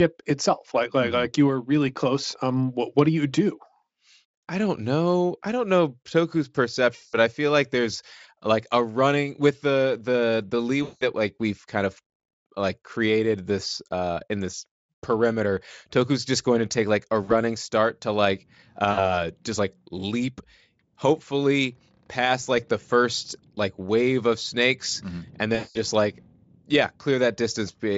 ship itself. Like like mm-hmm. like you are really close. Um what what do you do? I don't know. I don't know Toku's perception, but I feel like there's like a running with the the the leeway that like we've kind of like created this uh in this perimeter. Toku's just going to take like a running start to like uh just like leap hopefully past like the first like wave of snakes mm-hmm. and just like yeah, clear that distance